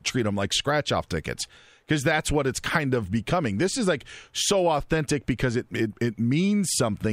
treat them like scratch off tickets because that's what it's kind of becoming. This is like so authentic because it, it it means something